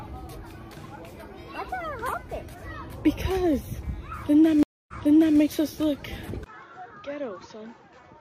Why did I hop it? Because then that makes us look ghetto, son.